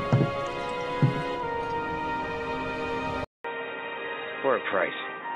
For a price.